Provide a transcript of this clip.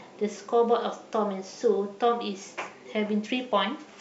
the scoreboard of Tom and Sue Tom is having three point